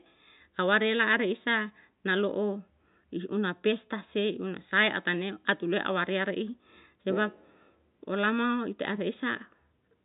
haware la'a reisa nalo'o i huna pesta se, i una sae atane atule awareya re ihu, sebab olama ite aneisa,